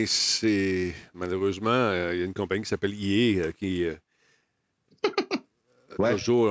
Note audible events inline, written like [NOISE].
c'est malheureusement, il y a une compagnie qui s'appelle IE qui. [LAUGHS] ouais.